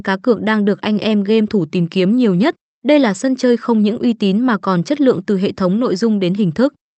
cá cược đang được anh em game thủ tìm kiếm nhiều nhất. Đây là sân chơi không những uy tín mà còn chất lượng từ hệ thống nội dung đến hình thức.